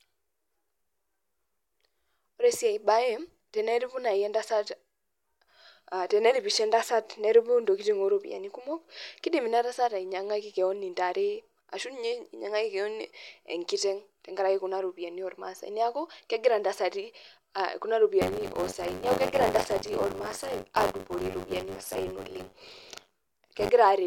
Ore si ai bae, teneripu nai entasat, teneripisho entasat neripu ntokiting oropiyiani kumok, kidim inatasat ainyang'aki keon intare, ashu inye inyang'aki keon enkiteng tenkaraki kuna ropiyiani ormaasai. Neeku, kegira ntasati, kuna ropiyiani osaen. Neeku kegira intasati ormaasai adupore ropiyiani osaen oleng. Kegira aret